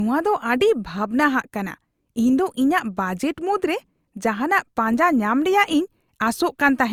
ᱱᱚᱶᱟ ᱫᱚ ᱟᱹᱰᱤ ᱵᱷᱟᱵᱱᱟᱣᱟᱜ ᱠᱟᱱᱟ ᱾ ᱤᱧ ᱫᱚ ᱤᱧᱟᱜ ᱵᱟᱡᱮᱴ ᱢᱩᱫᱽᱨᱮ ᱡᱟᱦᱟᱱᱟᱜ ᱯᱟᱸᱡᱟ ᱧᱟᱢ ᱨᱮᱭᱟᱜ ᱤᱧ ᱟᱥᱚᱜ ᱠᱟᱱ ᱛᱟᱦᱮᱸ